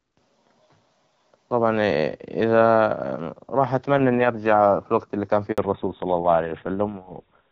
طبعاً, إذا راح اتمنى أرجع للوقت إللي كان فيه الرسول صلى الله عليه وسلم,